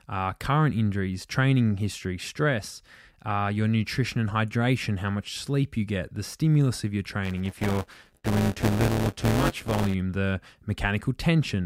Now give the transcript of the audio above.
uh, current injuries, training history, stress, uh, your nutrition and hydration, how much sleep you get, the stimulus of your training, if you're doing too little or too much volume, the mechanical tension,